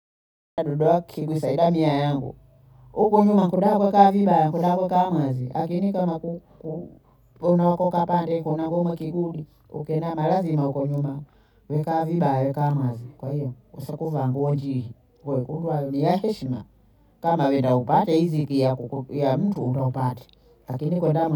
dodoa kigusahida miya yangu huko kudaha kukaa vibaya kudaha kukaa mwezi akini kama ku- ku- kugonoa huko kapande kuna ngoma kigudi ukiinama lazima huko nyuma wekaa vibaya wekaa hamwazi, kwa hiyo usikuvaa nguo njihi kunduayo ni ya heshima, kama wenda upate yiziki yakuku ya mtu utaupate akini kwenda